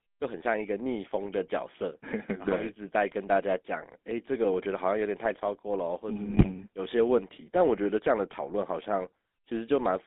就很像一个逆风的角色，然后一直在跟大家讲，哎，这个我觉得好像有点太超过了，或是有些问题，但我觉得这样的讨论好像。其实就蛮